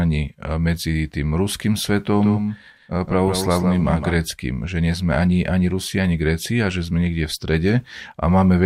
uh, medzi tým ruským svetom, pravoslavným a gréckým. Že nie sme ani, ani Rusi, ani Gréci a že sme niekde v strede a máme